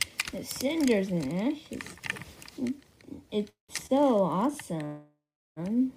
It's cinders and ashes. It's so awesome.